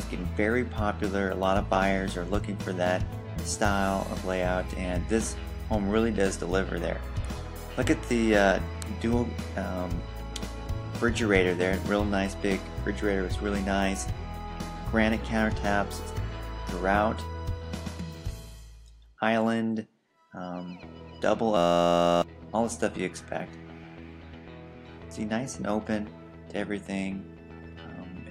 is getting very popular. A lot of buyers are looking for that style of layout, and this home really does deliver there. Look at the uh, dual um, refrigerator there, real nice big refrigerator. It's really nice granite countertops throughout. Island, um, double all the stuff you expect. See, nice and open to everything. Um,